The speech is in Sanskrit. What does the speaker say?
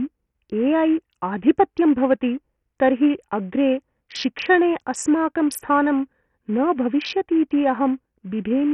ए.ऐ. आधिपत्यं भवति तर्हि अग्रे शिक्षणे अस्माकं स्थानं न भविष्यतीति अहं बिभेमि।